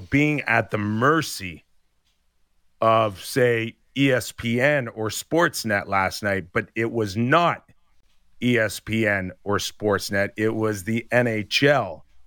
being at the mercy of, say, ESPN or Sportsnet last night, but it was not ESPN or Sportsnet. It was the NHL